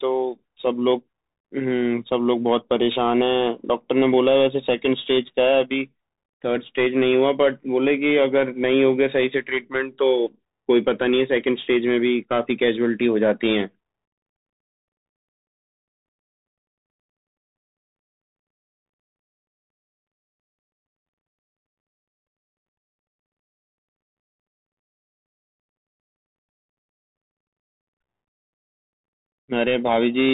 तो सब लोग हम्म सब लोग बहुत परेशान हैं डॉक्टर ने बोला वैसे सेकंड स्टेज का है अभी थर्ड स्टेज नहीं हुआ बट बोले कि अगर नहीं हो गया सही से ट्रीटमेंट तो कोई पता नहीं है सेकंड स्टेज में भी काफी कैजुअलिटी हो जाती हैं अरे भाभी जी